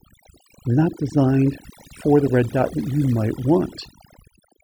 not designed for the red dot that you might want.